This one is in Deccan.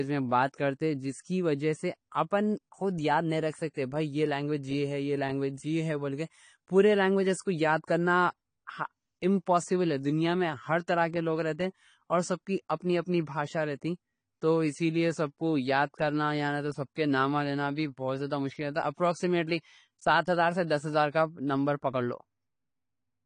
میں بات کرتے۔ جس کی وجہ سے اپن خود یاد نہیں رکھ سکتے۔ بھائی یہ لینگویج یہ ہے، یہ لینگویج یہ ہے، بول گئے۔ پورے لینگویجز کو یاد کرنا امپوسیبل ہے۔ دنیا میں ہر طرح کے لوگ رہتے، اور سب کی اپنی اپنی بھاشا رہتی۔ تو اسی لیے سب کو یاد کرنا، یعنی سب کے نام لینا بھی بہت زیادہ مشکل ہے۔ اپروکسیمیٹلی سات ہزار سے دس ہزار کا نمبر پکڑ لو۔